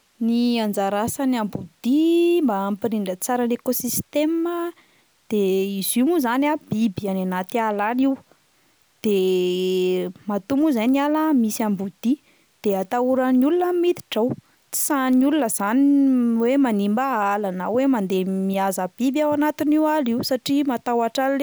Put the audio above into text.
Ny anjara asan'ny amboadia mba hampirindra tsara ny ekôsistema, de izy io moa zany a biby any anaty ala any io, de matoa moa zay ny ala misy amboadia de atahoran'ny olona ny miditra ao, tsy sahin'ny olona zany m- ny hoe manimba ala na hoe mandeha mihaza biby ao anatin'io ala io satria matahotra an'le